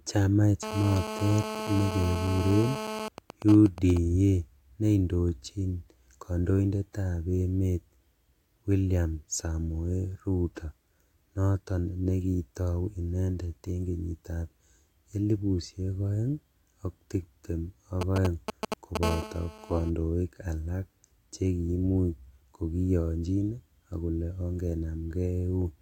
chamait notet ne kekuren UDA ne indochin kandoindetab emet, William Samoe Rutto, noton nekito indendet en kenyitab 2022 koboto kandoik alak che kiimuch kogiyonjin ak kole ongenamnge eun.